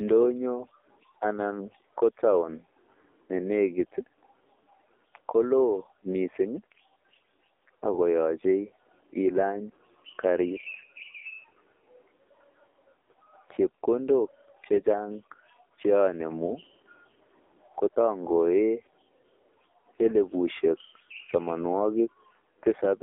Ndonyo anan ko taon ne negit ko loo mising ago yoche ilany karit, chepkondok che chang che anemu kotongoen elibushek tamanwogik tisab